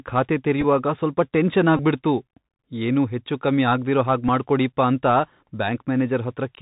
ಖಾತೆ ತೆರ್ಯುವಾಗ ಸ್ವಲ್ಪ ಟೆನ್ಷನ್ ಆಗ್ಬಿಡ್ತು, ಏನೂ ಹೆಚ್ಚೂಕಮ್ಮಿ ಆಗ್ದಿರೋ ಹಾಗ್ ಮಾಡ್ಕೊಡೀಪ್ಪ ಅಂತ ಬ್ಯಾಂಕ್ ಮ್ಯಾನೇಜರ್ ಹತ್ರ